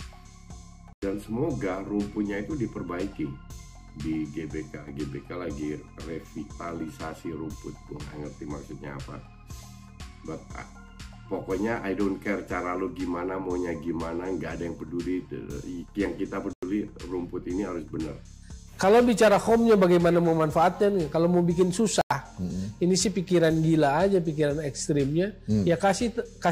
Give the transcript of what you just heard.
dan semoga rumpunya itu diperbaiki di GBK GBK lagi revitalisasi rumput gue ngerti maksudnya apa but uh, pokoknya I don't care cara lo gimana maunya gimana nggak ada yang peduli yang kita peduli rumput ini harus benar kalau bicara home-nya bagaimana memanfaatkan kalau mau bikin susah hmm. ini sih pikiran gila aja pikiran ekstrimnya hmm. ya kasih